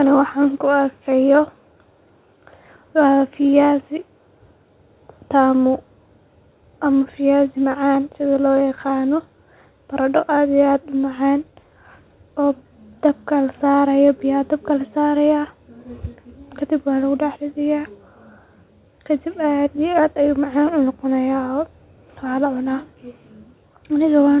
waxan kuu arkayo waa viazitamu, ama viyasi macan sidhi loo yaqano, barado aad iyo aad umacan oo dabka lasarayo biya dabka lasara kadib walagu dax ridaya, kadib aad iyo aad ayu macan unoqonayaah, walacuna aniga waxan